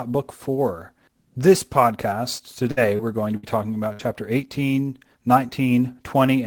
book four. This podcast today, we're going to be talking about chapter 18, 19, 20,